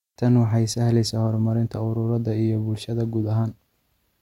Tani waxay sahlaysa horumarinta ururada iyo bulshada guud ahaan.